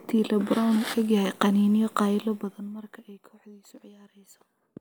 otile brown u eg yahay qaniinyo qeylo badan marka ay kooxdiisu ciyaarayso